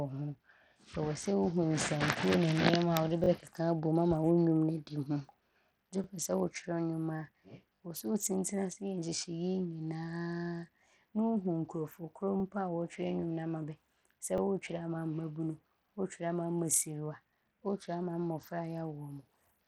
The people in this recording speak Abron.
wɔ ho. Ɔwɔ sɛ, wohu nsɛm a wode bɛkeka abom ama wo nnwom no adi mu nti wopɛ sɛ wotwerɛ nnwom a, ɔwɔ sɛ wotim tena ase yɛ nhyehyɛeɛ yi nyinaa ne wohu wo nkurofoɔ korɔ a wɔɔtwerɛ nnwom no afa ho sɛ wɔɔtwerɛ nnwom no ama mmabunu, wɔɔtwerɛ ama mmasiriwa wɔɔtwerɛ aama mmɔfra a, yɛawo wɔn